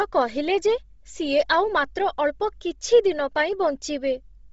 କହିଲେ ଯେ ସିଏ ଆଉ ମାତ୍ର ଅଳ୍ପ କିଛି ଦିନ ପାଇଁ ବଞ୍ଚିବେ ।